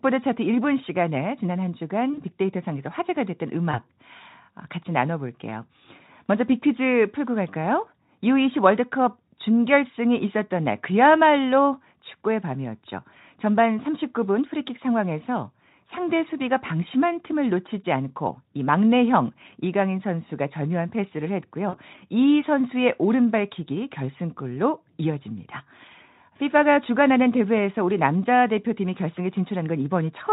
빅보드 차트 1분 시간에 지난 한 주간 빅데이터상에서 화제가 됐던 음악 어, 같이 나눠볼게요. 먼저 빅퀴즈 풀고 갈까요? U20 월드컵 준결승이 있었던 날 그야말로 축구의 밤이었죠. 전반 39분 프리킥 상황에서 상대 수비가 방심한 틈을 놓치지 않고 이 막내형 이강인 선수가 절묘한 패스를 했고요. 이 선수의 오른발 킥이 결승골로 이어집니다. 피파가 주관하는 대회에서 우리 남자 대표팀이 결승에 진출한 건 이번이